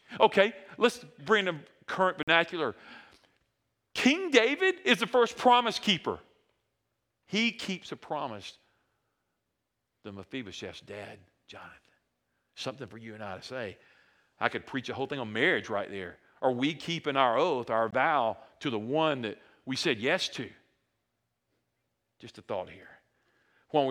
Okay, let's bring a current vernacular. King David is the first promise keeper. He keeps a promise to Mephibosheth's dad, Jonathan. Something for you and I to say. I could preach a whole thing on marriage right there. Are we keeping our oath, our vow to the one that we said yes to? Just a thought here. While